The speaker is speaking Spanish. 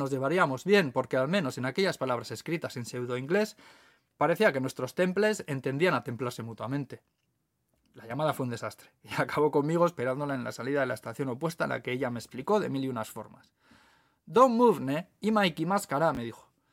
nos llevaríamos bien porque al menos en aquellas palabras escritas en pseudo inglés parecía que nuestros temples entendían a templarse mutuamente. La llamada fue un desastre y acabó conmigo esperándola en la salida de la estación opuesta a la que ella me explicó de mil y unas formas. Don't move, ne, y Mikey Máscara, me dijo.